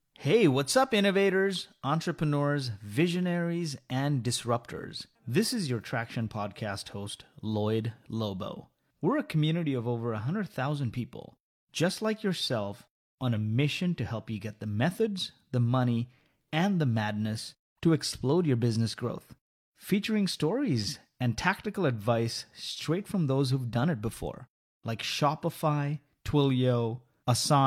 Hey, what's up, innovators, entrepreneurs, visionaries, and disruptors? This is your Traction Podcast host, Lloyd Lobo. We're a community of over 100,000 people, just like yourself, on a mission to help you get the methods, the money, and the madness to explode your business growth. Featuring stories and tactical advice straight from those who've done it before, like Shopify, Twilio, Asana,